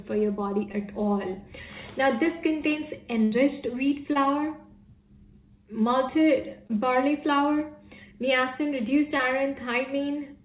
for your body at all. Now this contains enriched wheat flour, malted barley flour, niacin, reduced iron, thiamine,